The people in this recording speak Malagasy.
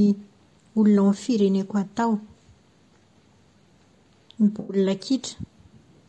olona ao amin'ny fireneko atao. Ny baolina kitra,